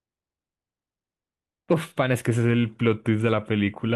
Uf, pan, es que ese es el plot twist de la película.